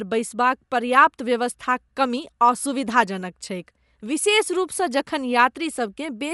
बैसबाक पर्याप्त व्यवस्थाक कमी असुविधाजनक छैक, विशेष रूपसँ जखन यात्रीसभकेँ